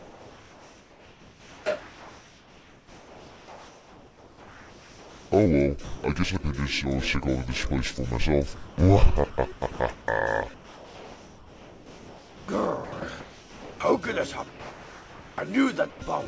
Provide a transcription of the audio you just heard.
Oh well, I guess I could just uh, take over this place for myself. Grr, how could this happen? I knew that bomb